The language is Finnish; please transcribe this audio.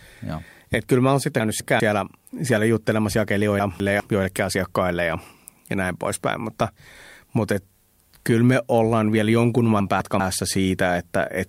Joo. Et kyllä mä oon sitten käynyt siellä, siellä juttelemassa jakelijoille ja joillekin asiakkaille ja, ja näin poispäin, mutta, mutta et, kyllä me ollaan vielä jonkun matkan päässä siitä, että, että